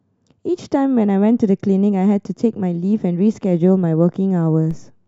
each time when I went to the clinic I had to take my leave and reschedule my working hours